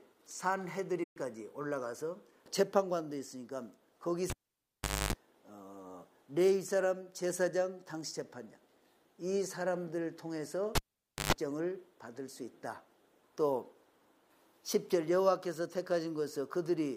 산헤드린까지 올라가서 재판관도 있으니까 거기서 어, 레이 사람 제사장 당시 재판장 이 사람들을 통해서 결정을 받을 수 있다. 또 10절 여호와께서 택하신 것에서 그들이